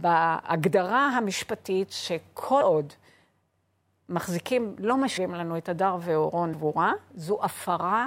בהגדרה המשפטית שכל עוד מחזיקים, לא משיבים לנו את הדר ואורון לקבורה, זו הפרה